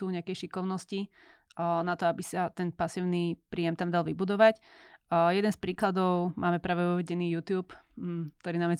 nejakej šikovnosti uh, na to, aby sa ten pasívny príjem tam dal vybudovať. Uh, jeden z príkladov máme práve uvedený YouTube, m, mm, ktorý nám